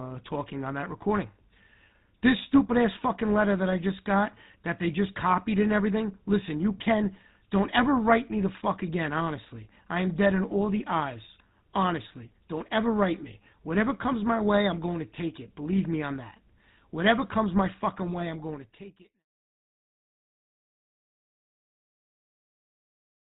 talking on that recording. This stupid ass fucking letter that I just got, that they just copied and everything. Listen, you can. Don't ever write me the fuck again, honestly. I am dead in all the eyes. Honestly. Don't ever write me. Whatever comes my way, I'm going to take it. Believe me on that. Whatever comes my fucking way, I'm going to take it and everything. But let me fucking tell you something. I got black and white on your fucking